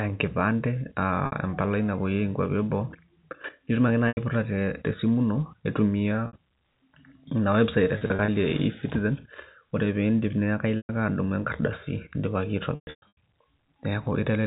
enkipante ,naa idim naaji ake aiputa pooki tesimu